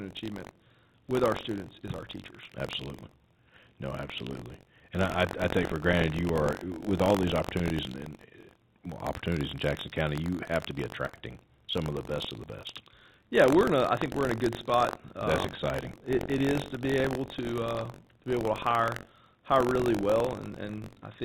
achievement with our students is our teachers. Absolutely. No, absolutely and I, I take for granted you are with all these opportunities and, and well, opportunities in Jackson County, you have to be attracting some of the best of the best. Yeah, we're in a. I think we're in a good spot. That's um, exciting. It, it is to be able to uh, to be able to hire hire really well, and and I